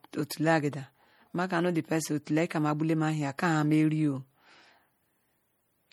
agida meka nu the person otula kai mabalem chies kammeno